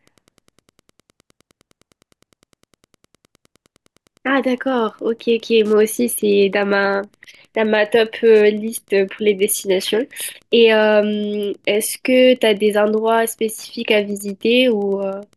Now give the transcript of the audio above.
Ah, d'accord, ok, ok, moi aussi c'est dans ma, dans ma top euh, liste pour les destinations. Et euh, est-ce que t'as des endroits spécifiques à visiter ou... euh,